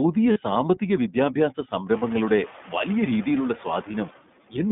പുതിയ സാമ്പത്തിക വിദ്യാഭ്യാസ സംരംഭങ്ങളുടെ വലിയ രീതിയിലുള്ള സ്വാധീനം എന്നെ